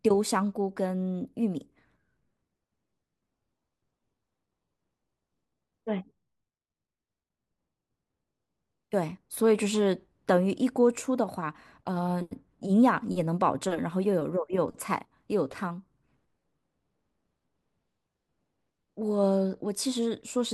丢香菇跟玉米。对。对，所以就是等于一锅出的话，呃，营养也能保证，然后又有肉，又有菜，又有汤。我我其实说实